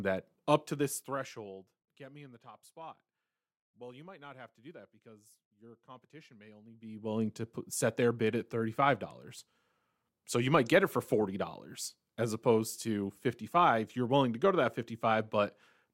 that up to this threshold, get me in the top spot. Well, you might not have to do that because your competition may only be willing to put, set their bid at $35. So you might get it for $40 as opposed to 55. You're willing to go to that 55, but